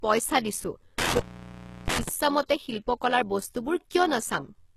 পইচা দিছো, ইচ্ছামতে শিল্পকলাৰ বস্তুবোৰ কিয় নাচাম!